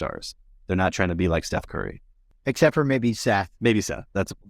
They're not trying to be like Steph Curry except for maybe Seth. Maybe Seth. That's